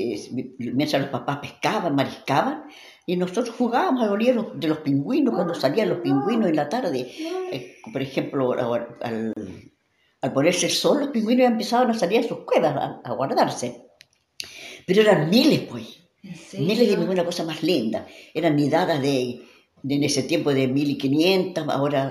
mientras los papás pescaban, mariscaban, y nosotros jugábamos a la de los pingüinos, cuando ah, salían los pingüinos en la tarde. Eh, por ejemplo, al, ponerse el sol, los pingüinos empezaban a salir a sus cuevas a guardarse. Pero eran miles, pues le y una cosa más linda. Eran nidadas de, en ese tiempo de 1500, ahora